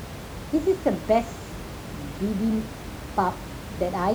this is the best Bibimbap that I